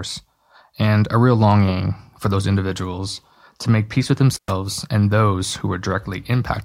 and a real longing for those individuals to make peace with themselves and those who were directly impacted